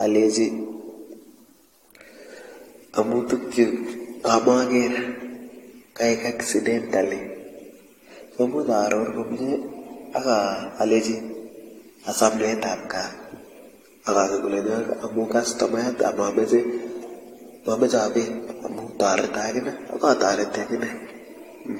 alechi amu tukchu amakeer kaek accidentaly imuch aaror komye ak alechi asom nyoetab kaat akonai kole amu kastomayat amameche mameche abeet amu toreto akane akatoreti akine